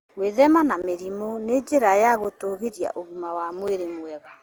Gwĩthema na mĩrimũ nĩ njĩra ya gũtũgĩria ũgima wa mwĩrĩ mwega.